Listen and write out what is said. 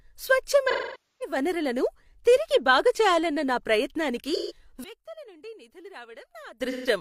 స్వచ్ఛమైన వనరులను తిరిగి బాగుచేయాలన్న నా ప్రయత్నానికి వ్యక్తుల నుండి నిధులు రావడం నా అదృష్టం.